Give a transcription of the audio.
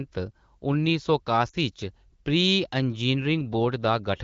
उन्नी सौ कासी च प्री इंजीनियरिंग बोर्ड दा गठन